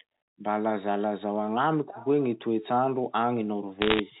Mba lazalazao agnamiko hoe gny toetsandro agny Norvezy?